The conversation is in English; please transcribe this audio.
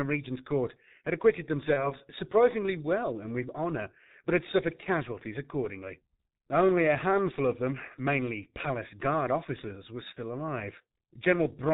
Regent's Court had acquitted themselves surprisingly well and with honour, but had suffered casualties accordingly. Only a handful of them, mainly palace guard officers, were still alive. General Broad